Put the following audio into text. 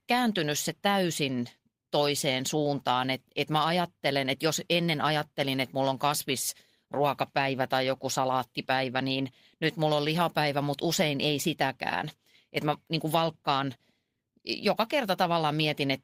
kääntynyt se täysin toiseen suuntaan. Että et mä ajattelen, että jos ennen ajattelin, että mulla on kasvis ruokapäivä tai joku salaattipäivä, niin nyt mulla on lihapäivä, mutta usein ei sitäkään – että mä niin kuin valkkaan, joka kerta tavallaan mietin, että